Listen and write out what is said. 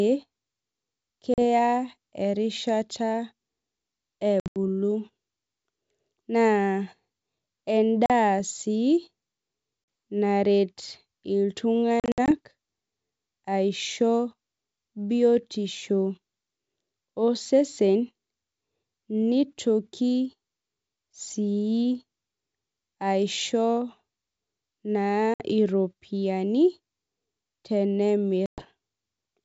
keya erishata ebulu naa edaa sii naret iltung'ana aisho biotisho osesen nitoki sii aisho naa iropiani tenemir.